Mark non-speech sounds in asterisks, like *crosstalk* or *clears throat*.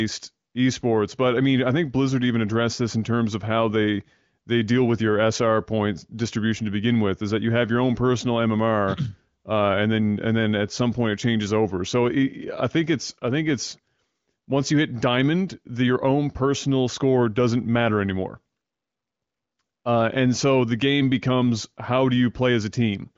based esports. But I mean, I think Blizzard even addressed this in terms of how they they deal with your SR points distribution to begin with. Is that you have your own personal MMR, *clears throat* uh, and then and then at some point it changes over. So it, I think it's I think it's once you hit diamond, the, your own personal score doesn't matter anymore. Uh, and so the game becomes how do you play as a team?